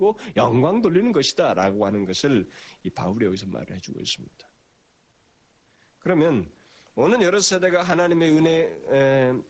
영광 돌리는 것이다라고 하는 것을 이 바울이 여기서 말을 해주고 있습니다. 그러면 오는 여러 세대가 하나님의 은혜, 에,